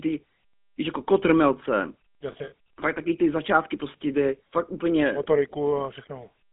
ty víš, jako kotrmelce. Jasně. Fakt taky ty začátky prostě ty fakt úplně... Motoriku a všechno.